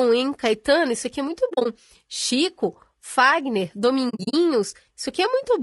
hein Caetano isso aqui é muito bom Chico Fagner, Dominguinhos, isso aqui é muito